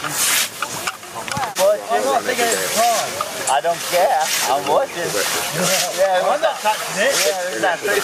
I don't care. I'm watching. Yeah, I'm not touching it. Yeah, there's that 36